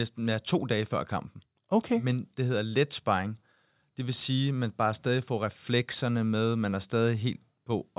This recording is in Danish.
næsten ja, to dage før kampen. Okay. Men det hedder let sparring. Det vil sige, at man bare stadig får reflekserne med, man er stadig helt på. Og